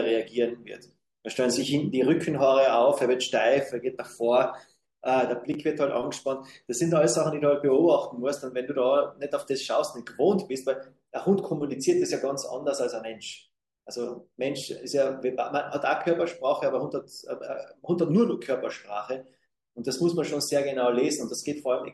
reagieren wird. Da stellen sich hinten die Rückenhaare auf, er wird steif, er geht nach vor, äh, der Blick wird halt angespannt. Das sind alles Sachen, die du halt beobachten musst. Und wenn du da nicht auf das schaust, nicht gewohnt bist, weil ein Hund kommuniziert das ja ganz anders als ein Mensch. Also Mensch ist ja, man hat auch Körpersprache, aber Hund hat, äh, Hund hat nur Körpersprache. Und das muss man schon sehr genau lesen. Und das geht vor allem